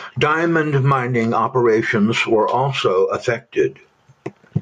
Diamond mining operations were also affected.